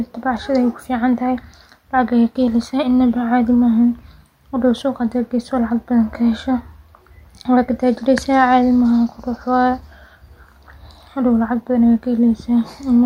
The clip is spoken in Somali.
bahasahn bahasahn waxay kufican tahay lacag aad kaheleysa inaba cadi mahan qadow suuqa hada geyso lacag badan kahesho wa katajirrysa cadi mahan qurux waaya hadow lacag badan a keheleysa inaba